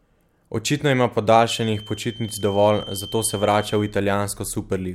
Očitno ima podaljšanih počitnic dovolj, zato se vrača v italijansko superligo.